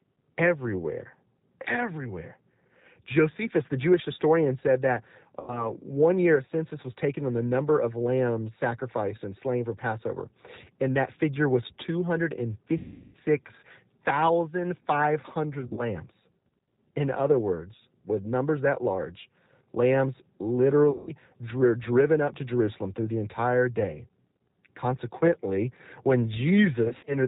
everywhere, everywhere. Josephus, the Jewish historian, said that one year a census was taken on the number of lambs sacrificed and slain for Passover, and that figure was 256,500 lambs. In other words, with numbers that large, lambs literally driven up to Jerusalem through the entire day. Consequently, when Jesus entered